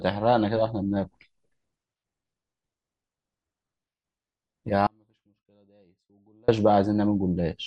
هتحرقنا كده واحنا بناكل يا عم بقى عايزين نعمل جلاش